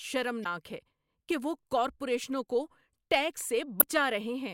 شرمناک ہے کہ وہ کارپوریشنوں کو ٹیکس سے بچا رہے ہیں۔